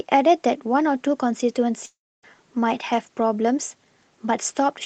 added that one or two constituencies might have problems but stopped